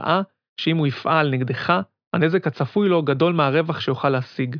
שאם הוא יפעל נגדך, הנזק הצפוי לו גדול מהרווח שיוכל להשיג,